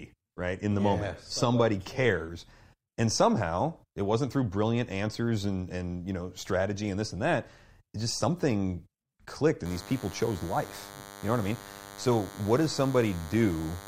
right? In the yeah, moment, somebody, cares. And somehow, it wasn't through brilliant answers and, and you know strategy and this and that. It just something clicked, and these people chose life. You know what I mean? So, what does somebody do